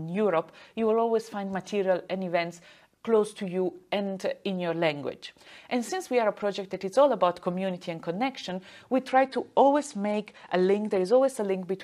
Europe. You will always find material and events close to you and in your language. And since we are a project that is all about community and connection, we try to always make a link, there is always a link between